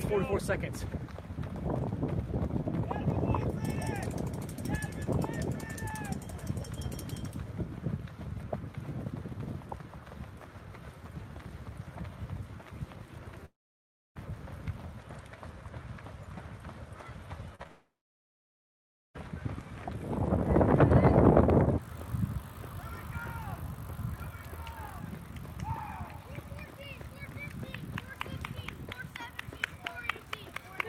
44 seconds.